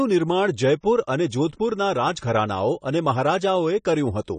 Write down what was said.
નિર્માણ જયપુર અને જોધપુરના રાજઘરાનાઓ અને મહારાજાઓએ કર્યું હતું.